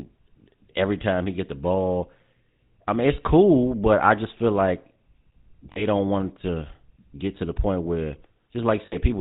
every time he get the ball. I mean, it's cool, but I just feel like they don't want to get to the point where, just like you said, people